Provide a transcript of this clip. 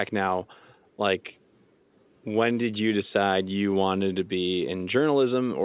now. Like, when did you decide you wanted to be in journalism